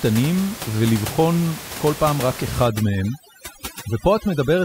משתנים ולבחון כל פעם רק אחד מהם. ופה את מדברת